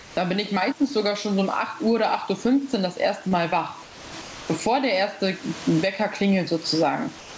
dann bin ich meistens sogar schon so um acht Uhr oder 8 Uhr fünfzehn das erste Mal wach, bevor der erste Wecker klingelt sozusagen.